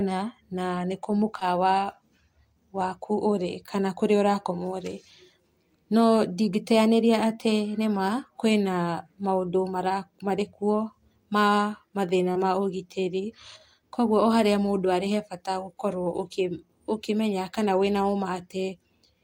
na nĩkũ mũkawa waku ũrĩ kana kũrĩa ũrakoma ũrĩ, no ndingĩteyanĩria atĩ nĩmaa kwĩna maũndũ marĩkuo ma mathĩna ma ũgitĩri, kogwo oharĩa mũndũ arĩ hebata gũkorwo ũkĩmenya kana wĩna ũmaa atĩ